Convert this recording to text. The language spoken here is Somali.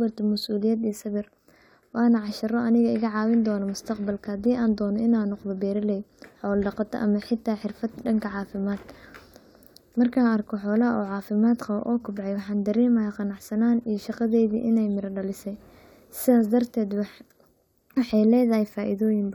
barto mas'uliyad iyo sawir waana cashira aniga iga caawin doona mustaqbalka hadii aan doona inaan noqda beeraley xoola dhaqato ama xita xirfad dhanka caafimad. Markan arko xoolaha oo caafimad qabo oo kobce waxaaan dareemaya qanacsanaan iyo shaqadayda inay miradhalise sidas darted waxay leedahay faaidoyin